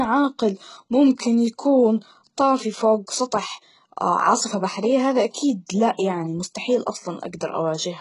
عاقل ممكن يكون طافي فوق سطح عاصفة بحرية؟ هذا أكيد لاء يعني, مستحيل أصلاً أقدر أواجهها,